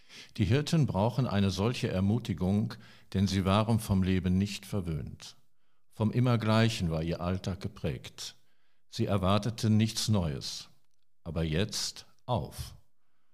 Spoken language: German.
Die Hirten brauchen eine solche Ermutigung, denn sie waren vom Leben nicht verwöhnt. Vom Immergleichen war ihr Alltag geprägt. Sie erwarteten nichts Neues. Aber jetzt auf.